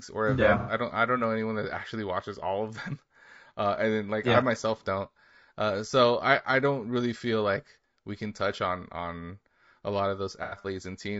or events. I don't I don't know anyone that actually watches all of them. Uh, and then like yeah. I myself don't. Uh, so I I don't really feel like we can touch on on a lot of those athletes and teams.